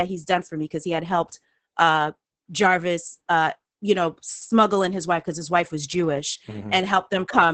he's done for me because he had helped uh, Jarvis, uh, you know, smuggle in his wife because his wife was Jewish mm-hmm. and help them come